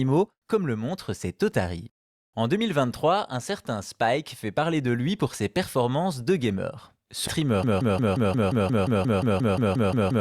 animaux, comme le montre cet otari. En 2023, un certain Spike fait parler de lui pour ses performances de gamer. Cependant, streamer